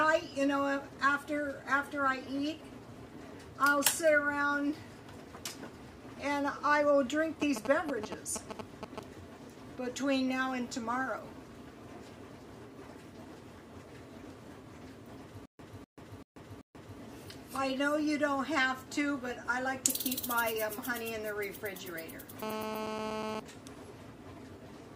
you know, after, after I eat, I'll sit around and I will drink these beverages between now and tomorrow. I know you don't have to, but I like to keep my um, honey in the refrigerator.